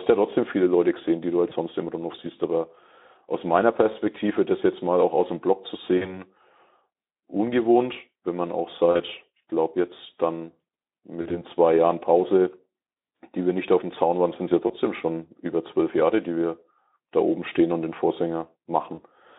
hast ja trotzdem viele Leute gesehen, die du halt sonst im Rundhof siehst, aber aus meiner Perspektive, das jetzt mal auch aus dem Blog zu sehen, ungewohnt, wenn man auch seit, ich glaube jetzt dann mit zwei Jahren Pause, die wir nicht auf dem Zaun waren, sind es ja trotzdem schon über zwölf Jahre, die wir da oben stehen und den Vorsänger machen.